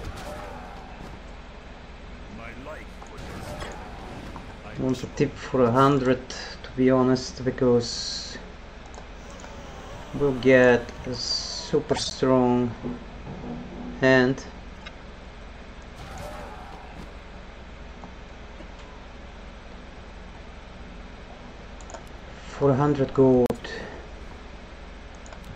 a tip for a hundred to be honest because we'll get a super strong hand for a hundred gold